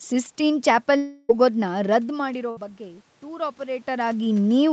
cysteine ಚಾಪೆಲ್ಲಿಗ್ ಹೋಗೋದ್ನ ರದ್ದ್‌ ಮಾಡಿರೋ ಬಗ್ಗೆ ಟೂರ್ ಆಪರೇಟರ್ ಆಗಿ ನೀವ್